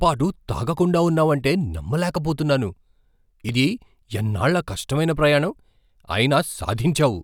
పాటు తాగకుండా ఉన్నావంటే నమ్మలేకపోతున్నాను! ఇది ఎన్నాళ్ళ కష్టమైన ప్రయాణం, అయినా సాధించావు!